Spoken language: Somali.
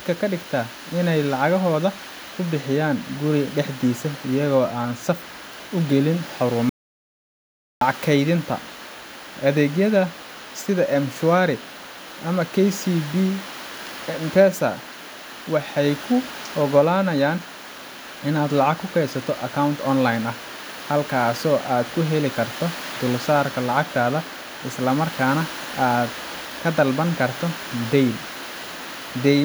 ka dhigtaa inay lacagtooda ku bixiyaan guriga dhexdiisa iyagoo aan saf u gelin xarumaha. Lacag kaydinta: Adeegyada sida M-Shwari ama KCB M-Pesa waxay kuu oggolaanayaan inaad lacag ku kaydsato account online ah, halkaasoo aad ku heli karto dulsaarka lacagtaada, isla markaana aad ka dalban karto deyn. Deymo